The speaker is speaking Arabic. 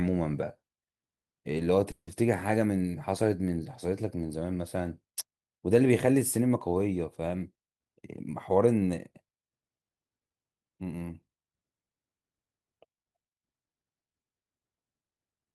عموما بقى اللي هو تفتكر حاجه من حصلت من حصلت لك من زمان مثلا وده اللي بيخلي السينما قويه فاهم حوار ان مم.